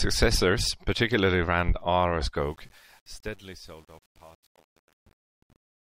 successors, particularly Rand Araskog, steadily sold off parts of the business.